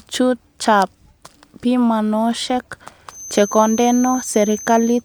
chuchuchab pimanoshek chekondeno serikalit